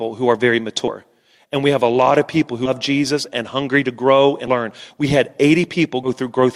who are very mature. And we have a lot of people who love Jesus and hungry to grow and learn. We had 80 people go through Growth